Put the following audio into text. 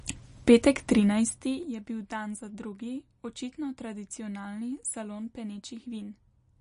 Petek trinajsti je bil dan za drugi, očitno tradicionalni, salon penečih vin.